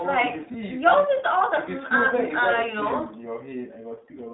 you see if you scroll back it's all the same your head I got speak a